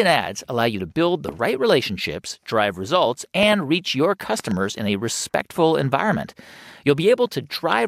Ads allow you to build the right relationships, drive results, and reach your customers in a respectful environment. You'll be able to drive